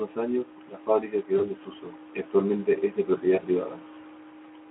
unos años la fábrica quedó desuso y actualmente es de propiedad privada.